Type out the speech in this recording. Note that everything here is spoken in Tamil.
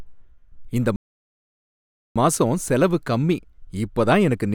இந்த மாசம் செலவு கம்மி, இப்ப தான் எனக்கு